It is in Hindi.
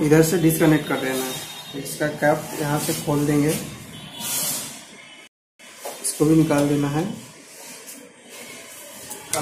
इधर से डिसकनेक्ट कर देना है इसका कप यहाँ से खोल देंगे इसको भी निकाल देना है